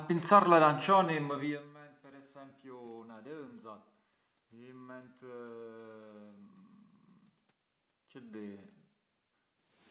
përqen më shumë të pi kafeun, ë si un ritu çë na kemi, flas pë l’Italia, cioè ngë ë